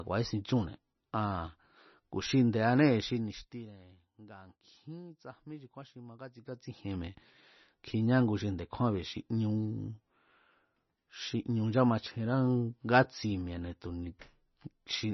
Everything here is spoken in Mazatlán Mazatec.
ku̱a̱ísin chúnne̱, aa̱n ku̱ xinde̱anée̱ xi ni̱xtine̱ ngaa̱ nkjín tsajmí xi kjúán xi ma kátsikátsjíjien mi̱e̱ kjiñá ngu xi nde̱kjúánbi̱ xi ñu xi ñu nchámachjenrá ngátsi mi̱e̱ne̱ tu̱ xi